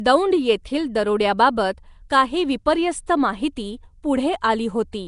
दौंड येथील दरोड्याबाबत काही विपर्यस्त माहिती पुढे आली होती.